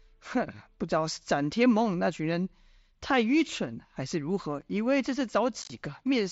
哼，不知道是展天盟那群人太愚蠢，还是如何，以为这次找几个面